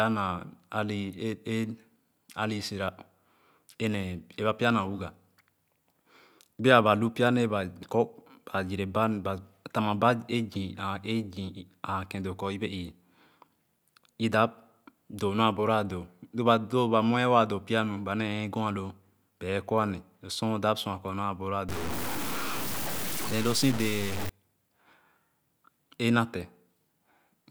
naa alì sìra nee egbereda. Pya na migah bee ba lu pya nee ba kor ba yereba tamaba zíì ããkèn doo kor yebe ìì e dap doo nu a borloo adoo lo ba mve a waa doo pya nu ba nee ééh gor aloo ba e kor ane lo sor o dap sua kor nu a borloo doo then lo sì dɛɛ a nate